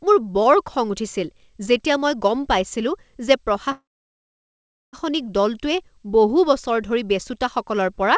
মোৰ বৰ খং উঠিছিল যেতিয়া মই গম পাইছিলো যে প্ৰশাসনিক দলটোৱে বহু বছৰ ধৰি বেচোঁতাসকলৰ পৰা